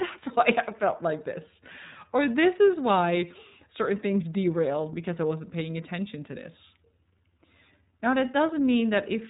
That's why I felt like this. Or this is why certain things derailed because I wasn't paying attention to this. Now, that doesn't mean that if